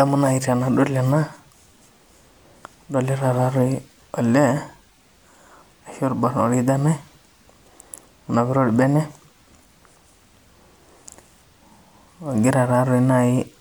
nai tenadol ena, adolita taa toi olee ashu orbano orkijanai onapita orbene ogira taa toi nai